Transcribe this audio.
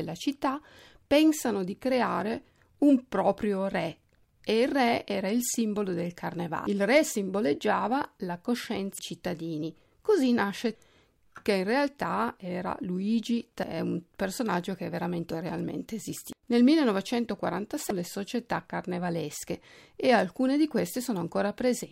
della città pensano di creare un proprio re e il re era il simbolo del carnevale. Il re simboleggiava la coscienza cittadini. Così nasce che in realtà era Luigi è un personaggio che è veramente è realmente esistito. Nel 1947 le società carnevalesche e alcune di queste sono ancora